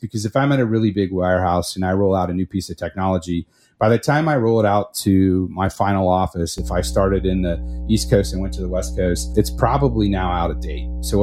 because if I'm at a really big wirehouse and I roll out a new piece of technology, by the time I roll it out to my final office, if I started in the East Coast and went to the West Coast, it's probably now out of date. So, what